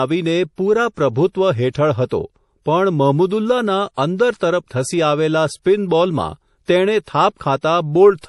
બનાવીને, પુરા પ્રભુત્વ હેઠળ હતો પણ મહમુદુલ્લાહના અંદર તરફ ધસી આવેલા સ્પિન બોલમાં, તેણે થાપ ખાતા બોલ્ડ